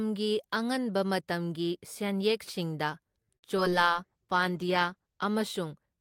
ꯑꯉꯟꯕ ꯃꯇꯝꯒꯤ ꯁꯦꯟꯌꯦꯛꯁꯤꯡꯗ ꯆꯣꯂꯥ, ꯄꯥꯟꯗ꯭ꯌꯥ ꯑꯃꯁꯨꯡ